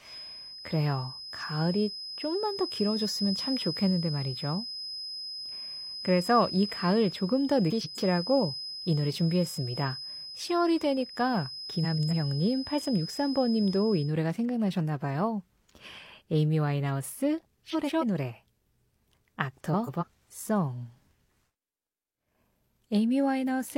그래요. 가을이 좀만 더 길어졌으면 참 좋겠는데 말이죠. 그래서 이 가을 조금 더 느끼시라고 이 노래 준비했습니다. 10월이 되니까 김남형님, 8363번님도 이 노래가 생각나셨나 봐요. 에이미 와인하우스, 10월의 노래, 악터버 송. 에이미 와인하우스의